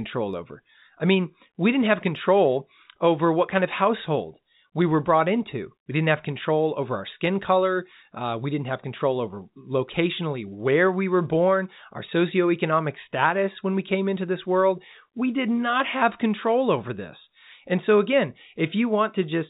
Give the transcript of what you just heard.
control over. I mean, we didn't have control over what kind of household we were brought into. We didn't have control over our skin color. Uh, we didn't have control over locationally where we were born, our socioeconomic status when we came into this world. We did not have control over this. And so, again, if you want to just